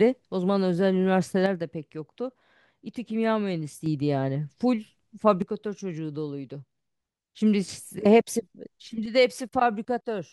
o zaman özel üniversiteler de pek yoktu. İTÜ Kimya Mühendisliğiydi yani. Full fabrikatör çocuğu doluydu. Şimdi s- hepsi şimdi de hepsi fabrikatör.